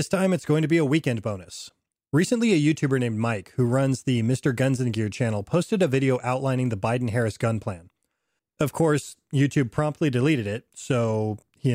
time it's going to be a weekend bonus. Recently, a YouTuber named Mike, who runs the Mr. Guns and Gear channel, posted a video outlining the Biden Harris gun plan. Of course, YouTube promptly deleted it, so he